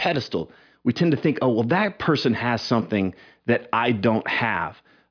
pedestal. We tend to think, oh, well, that person has something that I don't have.